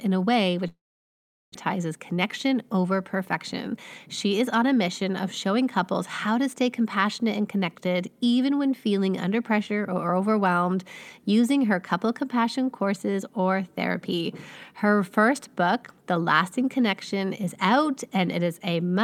in a way which prioritizes connection over perfection. She is on a mission of showing couples how to stay compassionate and connected even when feeling under pressure or overwhelmed using her couple compassion courses or therapy. Her first book, the Lasting Connection is out and it is a